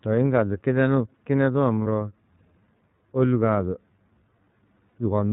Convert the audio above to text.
Toi yiŋgaldu kinedu-ã muro, ôlugo-ã du yugonnoo